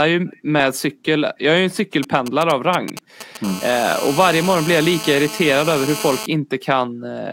ju med cykel. Jag är ju en cykelpendlare av rang. Mm. Eh, och varje morgon blir jag lika irriterad över hur folk inte kan eh,